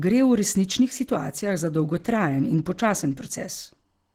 gre v resničnih situacijah za dolgotrajen in počasen proces.